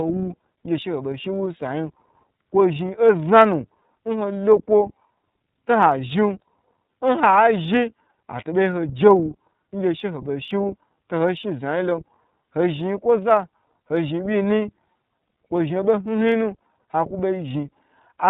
wu ngye she ho be shiwu yin ho zhi nyikwo obyi nuyi kwo zhini obo hn hn nu haku beyi zhni,